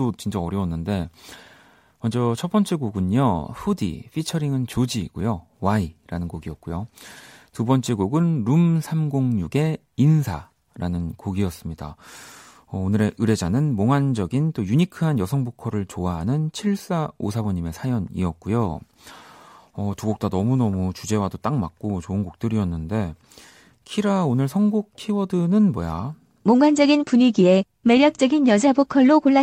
진짜 어려웠는데 먼저 첫 번째 곡은요. 후디 피처링은 조지고요. 이 Y라는 곡이었고요. 두 번째 곡은 룸 306의 인사라는 곡이었습니다. 어, 오늘의 의뢰자는 몽환적인 또 유니크한 여성 보컬을 좋아하는 7454번님의 사연이었고요. 어, 두곡 다 너무너무 주제와도 딱 맞고 좋은 곡들이었는데 키라 오늘 선곡 키워드는 뭐야? 몽환적인 분위기에 매력적인 여자 보컬로